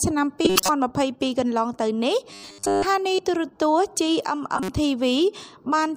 ឆ្នាំ2022កន្លងទៅនេះ ស្ថានីយ៍ទូរទស្សន៍ GMM TV បាន